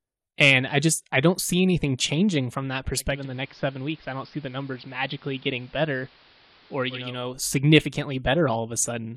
And I just I don't see anything changing from that perspective in the next 7 weeks. I don't see the numbers magically getting better or, you know, significantly better all of a sudden.